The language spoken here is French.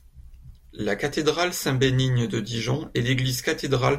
La cathédrale Saint-Bénigne de Dijon est l'église cathédrale